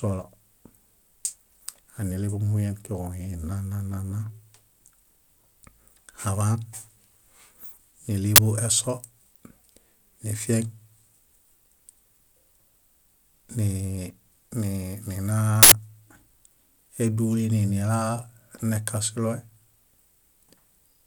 ánileḃuhuyẽ kuġuhĩ nna nna nna nna, aḃaan níliḃu eso nifieŋ, nii- nii- ninaa édunini nilanekasuloe,